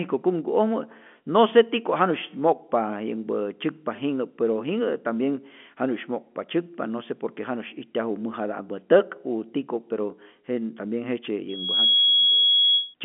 mexico kumku'ojmä no se tiko' janu'sy mo'kpa yänhpä tzyäkpa jinhä pero jinhä tambien janu'sh mo'kpa tzäkpa no se por que janu'sy ijtyaju mäjata'mpä täk u tiko' pero jenä tambien jejtzye yänhpä janu'sy yänhpä